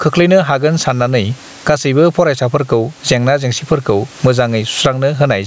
खोख्लैनो हागोन साननानै गासैबो फरायसाफोरखौ जेंना जेंसिफोरखौ मोजाङै सुस्रांनो होनाय